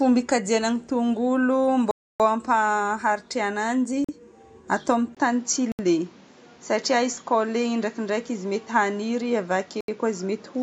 Fomba ikajianako tongolo mba hampaharitry ananjy, atao amin'ny tany tsy le, satria izy koa le, ndraikindraiky izy mety haniry, ndriaikindraiky izy mety ho